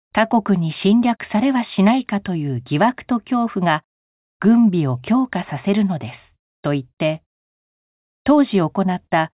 他国に侵略されはしないかという疑惑と恐怖が軍備を強化させるのですと言って当時行った